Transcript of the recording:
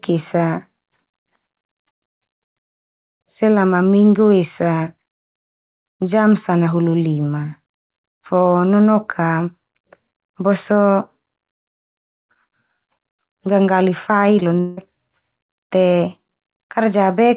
esa selama minggu esa jam sanahulu lima, fo nonok ka boso ngganggali fai londiak. Te karja bek